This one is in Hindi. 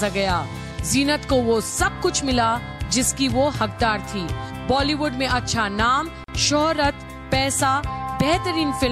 गया जीनत को वो सब कुछ मिला जिसकी वो हकदार थी बॉलीवुड में अच्छा नाम शोहरत पैसा बेहतरीन